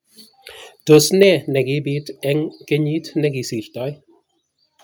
Tos ne nekipit eng kenyit nekosirtoi?